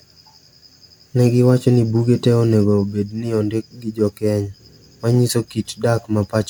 Negiwacho ni buge tee onego obed ni ondik gi joKenya. Manyiso kit dak ma pacho